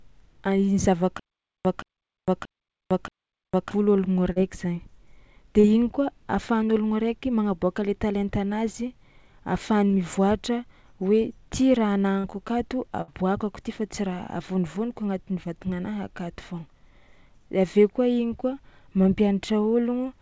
A i zavakanto voly ôlogno raiky zainy de igny koa ahafahan'ologno raiky magnaboàka le talentanazy ahafahany mivoàtra hoe ty raha anagnako alato aboàkako ty fa tsy raha avonivoniko agnatin'ny vatagnanahy akato foagna, avy eo koa igny koa mampianatra ôlogno